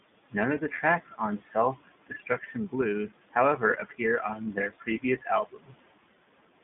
None of the tracks on "Self Destruction Blues", however, appear on their previous albums.